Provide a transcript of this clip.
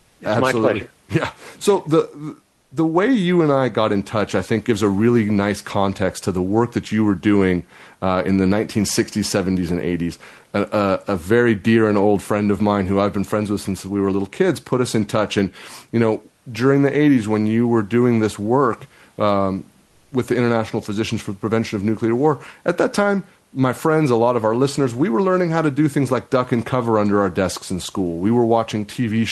it's Absolutely. my pleasure. Yeah. So the the way you and I got in touch, I think, gives a really nice context to the work that you were doing uh, in the 1960s, 70s, and 80s. A, a, a very dear and old friend of mine, who I've been friends with since we were little kids, put us in touch, and you know during the 80s when you were doing this work um, with the International Physicians for the Prevention of Nuclear War. At that time, my friends, a lot of our listeners, we were learning how to do things like duck and cover under our desks in school. We were watching TV